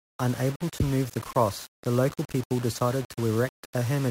Unable to move the cross, the local people decided to erect a